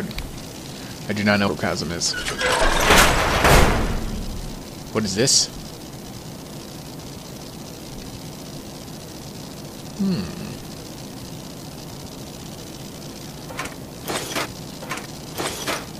I do not know microcosm is. What is this? Hmm.